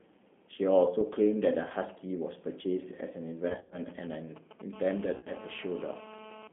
she also claimed that the husky was purchased as an investment and intended as A show dog